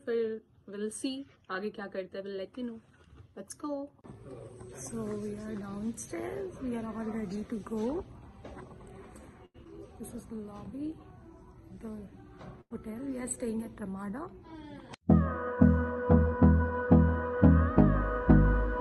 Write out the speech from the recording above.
फिर will see आगे क्या करते हैं will let you know go so we are down stage we are all ready to go This is the lobby, the hotel. We are staying at Ramada.